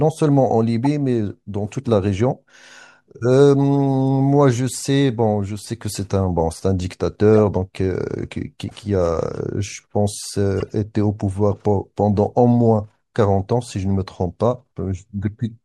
seulement en Libye, mais dans toute la région. Euh, moi, je sais, bon, je sais que c'est un, bon, c'est un dictateur, donc euh, qui, qui- qui a, euh, je pense, euh, été au pouvoir po- pendant au moins 40 ans, si je ne me trompe pas, Euh, je- depuis,